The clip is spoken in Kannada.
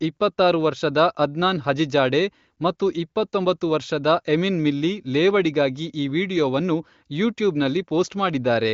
ಇಪ್ಪತ್ತಾರು ವರ್ಷದ ಅದ್ನಾನ್ ಹಜಿಝಾಡೆ ಮತ್ತು ಇಪ್ಪತ್ತೊಂಬತ್ತು ವರ್ಷದ ಎಮಿನ್ ಮಿಲ್ಲಿ ಲೇವಡಿಗಾಗಿ ಈ ವಿಡಿಯೋವನ್ನು ಯೂಟ್ಯೂಬ್ನಲ್ಲಿ ಪೋಸ್ಟ್ ಮಾಡಿದ್ದಾರೆ.